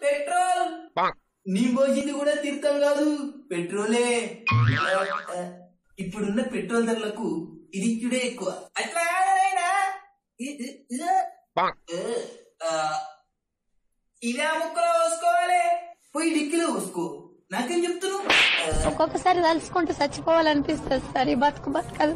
నీ పోసింది కూడా తీర్థం కాదు పెట్రోలే ఇప్పుడున్న పెట్రోల్ ధరలకు ఇది ఇచ్చుడే ఎక్కువ ఇలా ముక్కలో పోసుకోవాలి పోయి డిక్కిలో పోసుకో నాకేం చెప్తున్నావు ఒక్కొక్కసారి తలుసుకుంటూ చచ్చిపోవాలనిపిస్తుంది సార్ ఈ బతుకు బతకదు